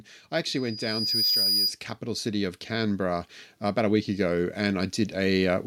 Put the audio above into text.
I actually went down to Australia's capital city of Canberra uh, about a week ago, and I did a, uh,